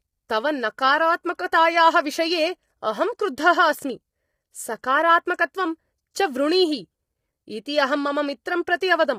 तव नकारात्मकतायाः विषये अहं क्रुद्धः अस्मि, सकारात्मकत्वं च वृणीहि इति अहं मम मित्रं प्रति अवदम्।